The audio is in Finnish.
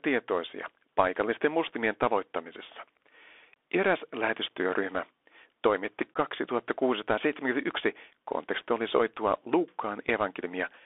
määrätietoisia paikallisten mustimien tavoittamisessa. Eräs lähetystyöryhmä toimitti 2671 kontekstualisoitua Luukkaan evankeliumia